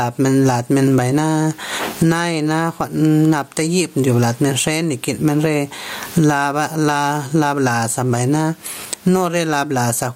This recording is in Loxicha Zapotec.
lad men mbay na naya'na jwa'n napta yib ndyob lad men xe nlykin men re laba' la- la blaza mbay na nu re la blaza